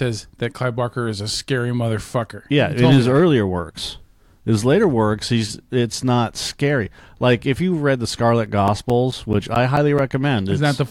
says that clive barker is a scary motherfucker yeah in his that. earlier works his later works he's it's not scary like if you read the scarlet gospels which i highly recommend is that the